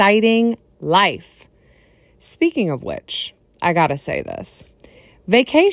exciting life. Speaking of which, I gotta say this. Vacation